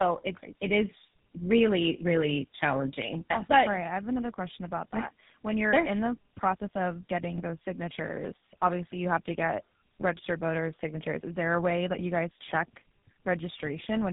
it's Crazy. it is really really challenging uh, also but, sorry i have another question about that yeah, when you're sure. in the process of getting those signatures obviously you have to get registered voters signatures is there a way that you guys check registration when